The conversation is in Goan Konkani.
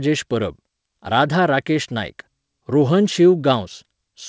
राजेश परब, राधा राकेश नायक, रोहन शिव गांवस,